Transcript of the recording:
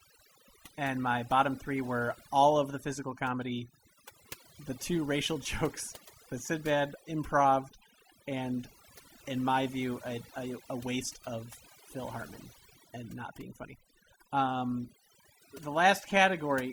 And my bottom three were all of the physical comedy, the two racial jokes, the Sinbad improv, and in my view, a, a, a, waste of Phil Hartman and not being funny. Um, the last category